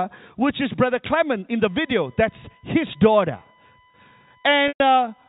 which is Brother Clement in the video, that's his daughter. And uh,